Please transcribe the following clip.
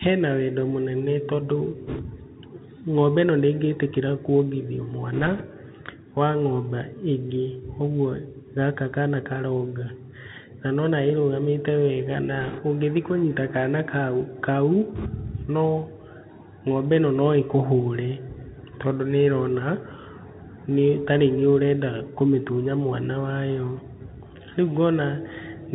hena wendo mũnene tondũ ng'ombe ĩno ndĩngĩtĩkĩra kuongithia mwana wa ng'ombe ĩngĩ ũguo gaka kana karonga, na ũrona ĩrũgamĩte wega na ũngĩthiĩ kũnyita kana kau, ng'ombe ĩno no ĩkũhũre tondũ nĩ ĩrona ta rĩngĩ ũrenda kũmĩtunya mwana wayo, rĩu ngona nĩ